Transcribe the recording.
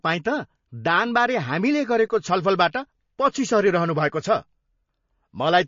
तपाईँ त दानबारे हामीले गरेको छलफलबाट पछि सरिरहनुभएको छ। मलाई